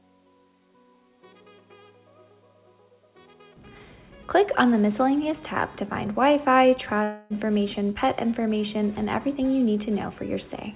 Click on the Miscellaneous tab to find Wi-Fi, trash information, pet information, and everything you need to know for your stay.